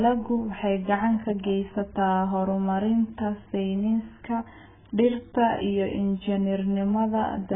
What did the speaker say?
dalaggu waxay gacan ka geysataa horumarinta sayniska dhirta iyo injineernimada